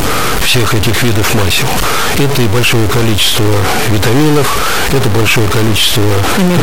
всех этих видов масел. Это и большое количество витаминов, это большое количество